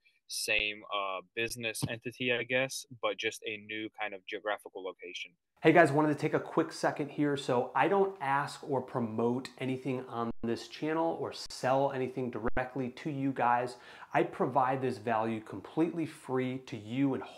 same uh, business entity, I guess, but just a new kind of geographical location. Hey guys, wanted to take a quick second here. So I don't ask or promote anything on this channel or sell anything directly to you guys. I provide this value completely free to you and